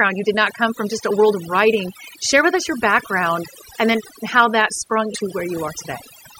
You did not come from just a world of writing. Share with us your background and then how that sprung into where you are today.